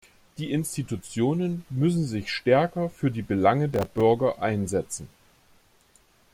Die Institutionen müssen sich stärker für die Belange der Bürger einsetzen.